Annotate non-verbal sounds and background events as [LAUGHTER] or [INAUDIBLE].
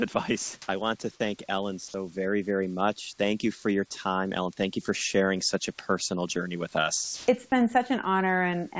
[LAUGHS] advice. I want to thank Ellen so very, very much. Thank you for your time, Ellen. Thank you for sharing such a personal journey with us. It's been such an honor, and,